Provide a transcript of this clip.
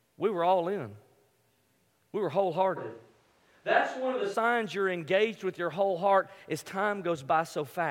we were all in. We were wholehearted. That's one of the signs you're engaged with your whole heart is time goes by so